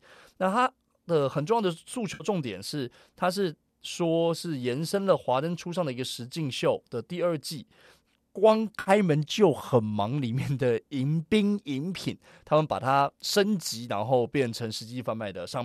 那它的很重要的诉求重点是，它是。说是延伸了华灯初上的一个时镜秀的第二季，光开门就很忙，里面的迎宾饮品，他们把它升级，然后变成实际贩卖的商